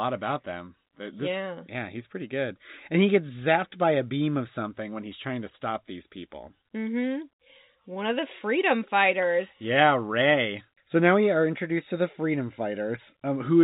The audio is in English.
lot about them. This, yeah. Yeah, he's pretty good. And he gets zapped by a beam of something when he's trying to stop these people. Mm-hmm. One of the freedom fighters. Yeah, Ray. So now we are introduced to the freedom fighters, um, who